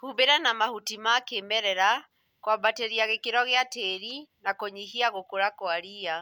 Humbĩra na mahuti ma kĩmerera kũambatĩria gĩkĩro gia tĩri na kũnyihia gũkũra kwa ria